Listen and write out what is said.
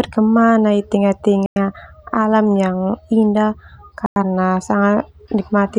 berkemah nai tengah tengah alam yang indah karena sanga nikmati